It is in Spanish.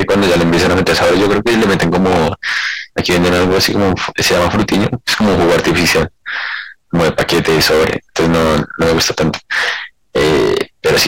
cuando ya le empiezan a meter sabores, yo creo que le meten como, aquí venden algo así como, f- se llama frutiño, es como un jugo artificial, como de paquete, de sobre, entonces no, no me gusta tanto. Eh, pero sí,